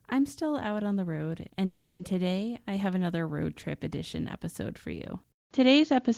I'm still out on the road, and today I have another road trip edition episode for you. Today's episode is